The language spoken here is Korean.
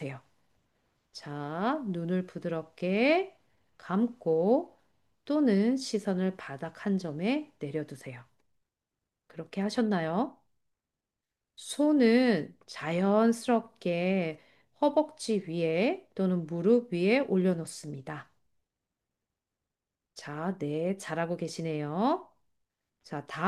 자, 눈을 부드럽게 감고 또는 시선을 바닥 한 점에 내려두세요. 그렇게 하셨나요? 손은 자연스럽게 허벅지 위에 또는 무릎 위에 올려놓습니다. 자, 네, 잘하고 계시네요. 자,